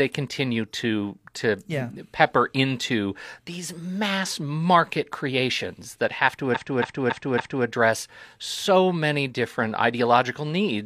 they continue to to yeah. pepper into these mass market creations that have to address so many different ideological needs